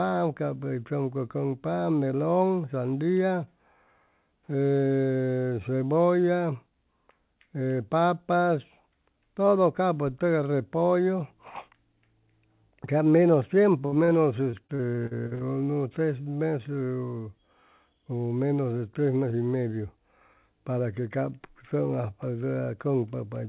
cap ca tʉm cʉŋpaam melon sandia e cebolla e papas todo capʉtʉgay repollo cap menos tiempu menos este tres mes u menos de tres mes y medio para que cap tʉm ajpa cʉŋpa ca